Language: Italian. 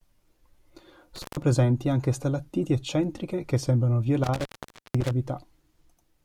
presenti anche stalattiti eccentriche che sembrano violare gravità.